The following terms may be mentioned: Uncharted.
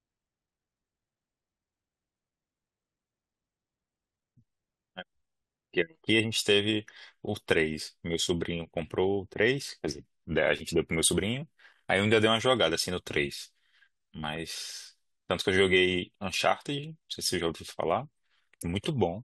E aqui a gente teve o três Meu sobrinho comprou o 3, quer dizer, né, a gente deu pro meu sobrinho. Aí eu ainda dei uma jogada assim no três Mas. Tanto que eu joguei Uncharted, não sei se você já ouviu falar. Muito bom.